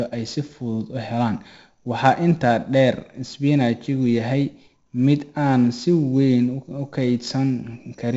eey si fudhudh uhelaan waxa inta dheer spinach inu yahay midh caan si weyn ukeeydhsami karin